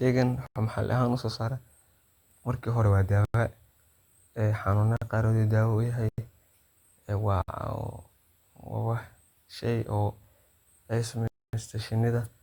sheygan oo maxali ahan uso saare, marka hore waa daawa ee xanuuna qar ayu daawa uyahay ee waa wax shey oo ay sameesate shinida